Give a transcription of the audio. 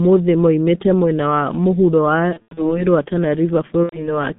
ũmũthĩ moimĩte mwena wa mũvuro wa rũũĩ rwa Tana River bũrũri-inĩ wa